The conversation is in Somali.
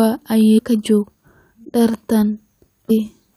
ooyayaa gaajo darteed, sii.